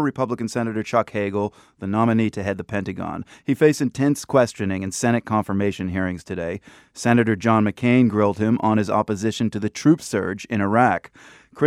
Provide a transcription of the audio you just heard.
Republican Senator Chuck Hagel, the nominee to head the Pentagon. He faced intense questioning in Senate confirmation hearings today. Senator John McCain grilled him on his opposition to the troop surge in Iraq.